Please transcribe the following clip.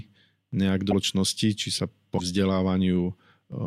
nejak do spoločnosti, či sa vzdelávaniu, e,